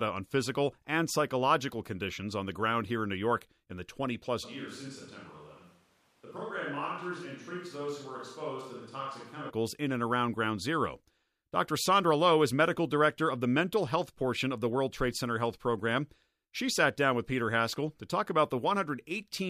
on physical and psychological conditions on the ground here in New York in the 20 plus years since September 11th. The program monitors and treats those who were exposed to the toxic chemicals in and around Ground Zero. Dr. Sandra Lowe is medical director of the mental health portion of the World Trade Center Health Program. She sat down with Peter Haskell to talk about the 118,000